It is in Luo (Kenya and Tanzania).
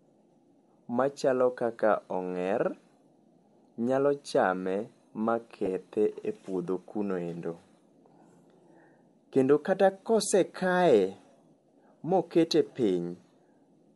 machalo kaka ong'er nyalo chame makethe e puodho kuno endo. Kendo kata kosekae, mokete piny,